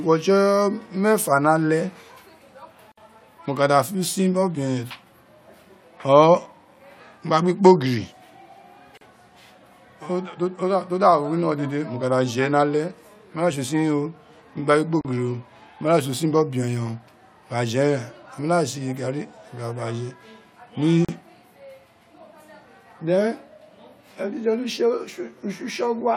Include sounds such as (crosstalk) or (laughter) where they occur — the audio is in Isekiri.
hgho jo mééji ni ale mó ka da fé usin biri ọbeeyen gbagba- ikpogin to da wino dede mó ka da jé ni ale, o ma da tse usin biri igbagba kpo gin o, o ma da tse usin bin obe- eyen o mo ka da je eren (noise) o ma da tse iyarri mó kà da je then ojijala- utse- utsọgua.